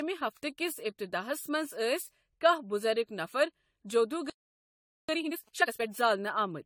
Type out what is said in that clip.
ییٚمہِ ہفتہٕ کِس اِبتِداہس منٛز ٲسۍ کہہ بُزرگ نَفر جودوُگری ہٕنٛدِس شَکس پیٚٹھ زالنہٕ آمٕتۍ۔